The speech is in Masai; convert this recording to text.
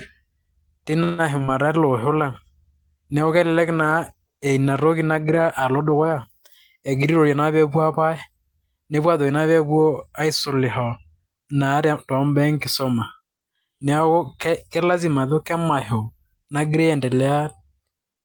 tena shumata ele osho lang. Neeku ebaki naa ina toki nagira alo dukuya, egira naa airorie peepuo apash, nepuo ajoki peepuo naa aisulisho naa too baa enkisuma. Neeku ke lazima ajo emasho nagira endelea